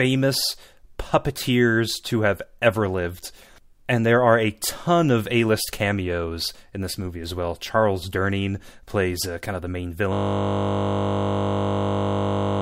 famous puppeteers to have ever lived. And there are a ton of A list cameos in this movie as well. Charles Durning plays uh, kind of the main villain. James